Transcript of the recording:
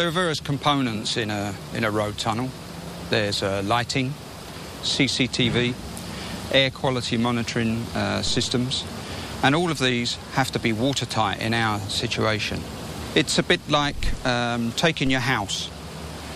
there are various components in a, in a road tunnel. There's uh, lighting, CCTV, air quality monitoring uh, systems, and all of these have to be watertight in our situation. It's a bit like um, taking your house,